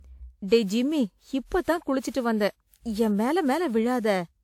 டேய் ஜிம்மி, இப்ப தான் குளிச்சுட்டு வந்தேன், என் மேல மேல விழாத.